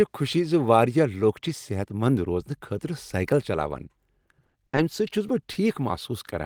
چھےٚ خوشی ز واریاہ لکھ چھ صحت مند روزنہٕ خٲطرٕ سایکل چلاوان۔ امہ سۭتۍ چھس بہٕ ٹھیک محسوس کران۔